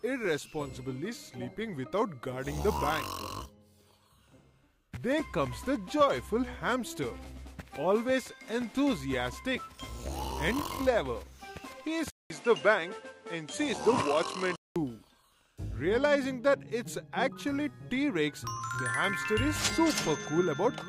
irresponsibly sleeping without guarding the bank. There comes the joyful hamster always enthusiastic and clever. He sees the bank and sees the watchman too. Realizing that it's actually T-Rex, the hamster is super cool about